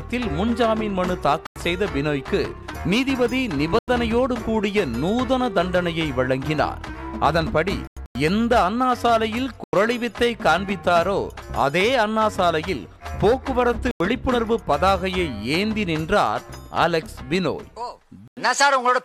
முன்ஜாமீன் மனு தாக்கல் செய்த வினோய்க்கு நீதிபதி நிபந்தனையோடு கூடிய நூதன தண்டனையை வழங்கினார் அதன்படி எந்த அண்ணாசாலையில் குரளி வித்தை காண்பித்தாரோ அதே அண்ணாசாலையில் போக்குவரத்து விழிப்புணர்வு பதாகையை ஏந்தி நின்றார் அலெக்ஸ் பினோய் சார் உங்களோட